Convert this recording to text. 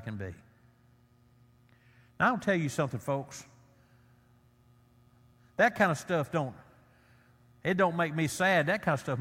can be. Now, I'll tell you something, folks. That kind of stuff don't, it don't make me sad. That kind of stuff